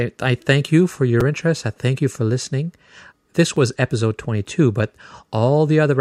I thank you for your interest. I thank you for listening. This was episode 22, but all the other